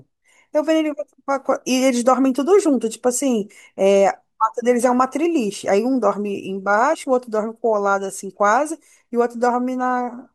Eu vendo ele com essa co- e eles dormem tudo junto, tipo assim, é, a quarto deles é uma triliche. Aí um dorme embaixo, o outro dorme colado assim quase, e o outro dorme na